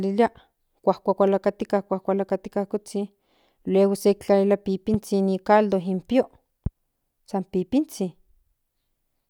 kuajkualakatikatl kozhin luego se kintlalilia pipinzhin in caldo den pio